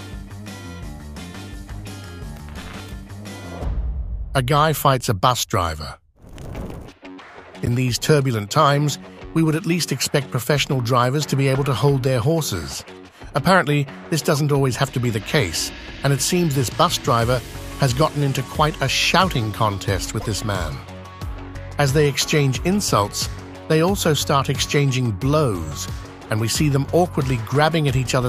A guy fights a bus driver. In these turbulent times, we would at least expect professional drivers to be able to hold their horses. Apparently, this doesn't always have to be the case, and it seems this bus driver has gotten into quite a shouting contest with this man. As they exchange insults, they also start exchanging blows, and we see them awkwardly grabbing at each other's